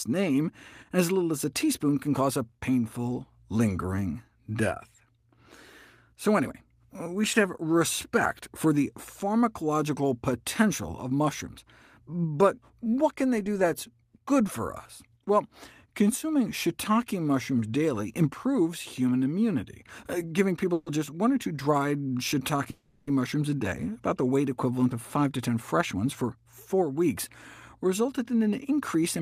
name, as little as a teaspoon can cause a painful, lingering death. So anyway, we should have respect for the pharmacological potential of mushrooms. But what can they do that's good for us? Well, consuming shiitake mushrooms daily improves human immunity, uh, giving people just one or two dried shiitake mushrooms a day, about the weight equivalent of 5 to 10 fresh ones, for four weeks, resulted in an increase in